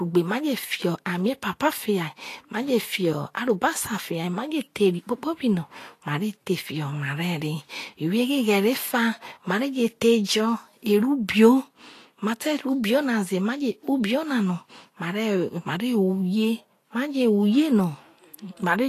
gbe maje fio ame epapa fia ma je fio arobosa fia ma je the rikpo kpobi no mere re owo ogho ghere eja ma je the ejo ero ubio ma ro ubio na ze ma re huge ma je hugu no ma re